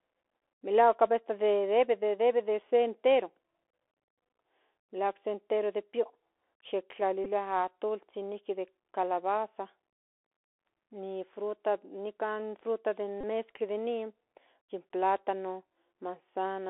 melahuak aveces de de debe debe se entero melahuak se entero de pio yiktlsalilia atolzhin nijki de calabaza nin fruta nikan fruta den mezkli den nin yin plátano manzanas